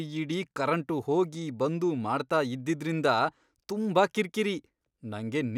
ರಾತ್ರಿಯಿಡೀ ಕರೆಂಟು ಹೋಗೀ, ಬಂದು, ಮಾಡ್ತಾ ಇದ್ದಿದ್ರಿಂದ ತುಂಬಾ ಕಿರ್ಕಿರಿ, ನಂಗೆ